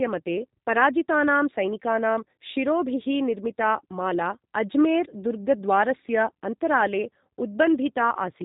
मते, पराजितानां सैनिकानाम् शिरोभिः निर्मिता माला अजमेर् दुर्गद्वारस्य अन्तराले उद्बन्धिता आसीत्।